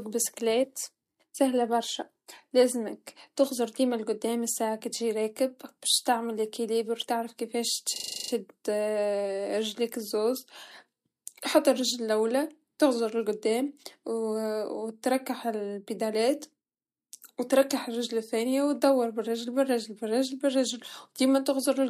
بيسكلات سهله برشا، لزملك تخزر ديما القدام ساعه كتجي راكب باش تعمل توازن تعرف كيفاش تشد رجليك الزوز، حط رجل لولا تخزر القدام و تركع لبيدالات و تركح رجل ثانيا و دور رجل برجل برجل برجل و ديما تخزر